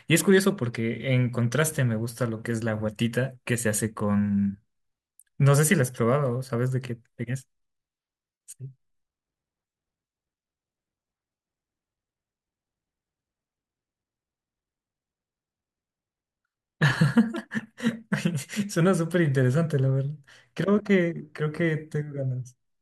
Y es curioso porque en contraste me gusta lo que es la guatita que se hace con... No sé si la has probado, ¿sabes de qué, de qué es? Sí. Suena súper interesante, la verdad. Creo que, creo que tengo ganas.